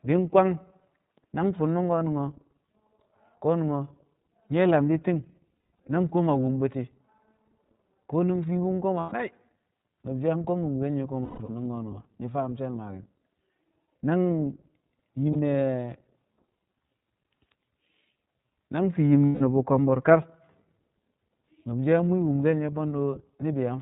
di̱ kwang nan funnung ko̱nu̱n ko̱nu̱n nye̱ we̱ lamshi̱ ti̱ng nang koma wum bu̱ti̱ ko̱nu̱n fii wum kona nai̱, nu̱bu̱ she̱ yang kwang wumkel nye̱ koma a bwe̱ndi̱ ko̱ nyi̱ faam she̱l maaki̱n nang fii yim nu̱bu̱ kombur kar yang mwi̱i̱ wumkel bwe̱ndo ni̱bi̱ yang